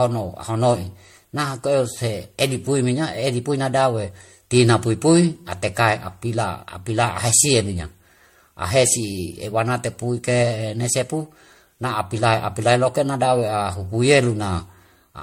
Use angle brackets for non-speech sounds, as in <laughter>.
ahono ahono'i na hakeuse edi pui menya edi pui nada we tina pui pui ateka apila hasie de nya. Ahesi ewanate pui ke ne sepu na apilai loke ne dau <hesitation> hupu yelu na